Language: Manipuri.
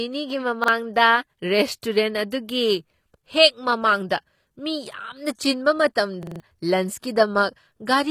ꯅꯤꯅꯤꯒꯤ ꯃꯃꯥꯡꯗ ꯔꯦꯁꯇꯣꯔꯦꯟꯠ ꯑꯗꯨꯒꯤ ꯍꯦꯛ ꯃꯃꯥꯡꯗ ꯃꯤ ꯌꯥꯝꯅ ꯆꯤꯟꯕ ꯃꯇꯝꯗ ꯂꯟꯆꯀꯤꯗꯃꯛ ꯒꯥꯔꯤ